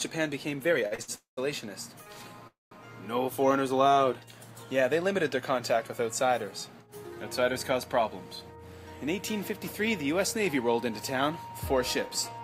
Japan became very isolationist. No foreigners allowed. Yeah, they limited their contact with outsiders. Outsiders caused problems. In 1853, the U.S. Navy rolled into town with four ships.